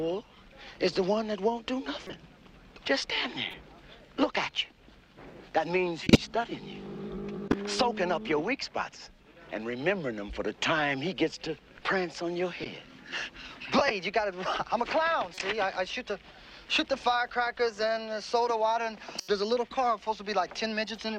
bull is the one that won't do nothing. Just stand there, look at you. That means he's studying you, soaking up your weak spots, and remembering them for the time he gets to prance on your head. Blade, you got it. I'm a clown, see? I, I shoot the shoot the firecrackers and the soda water, and there's a little car. supposed to be like 10 midgets in it.